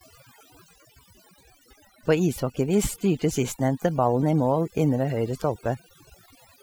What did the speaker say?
På ishockeyvis styrte sistnevnte ballen i mål inne ved høyre stolpe.